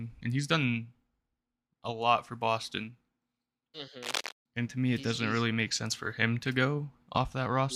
and he's done a lot for Boston. Mm-hmm. And to me, it he's, doesn't really make sense for him to go off that roster.